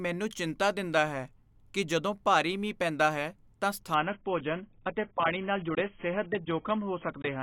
ਮੈਨੂੰ ਚਿੰਤਾ ਦਿੰਦਾ ਹੈ ਕਿ ਜਦੋਂ ਭਾਰੀ ਮੀਂਹ ਪੈਂਦਾ ਹੈ ਤਾਂ ਸਥਾਨਕ ਭੋਜਨ ਅਤੇ ਪਾਣੀ ਨਾਲ ਜੁੜੇ ਸਿਹਤ ਦੇ ਜੋਖ਼ਮ ਹੋ ਸਕਦੇ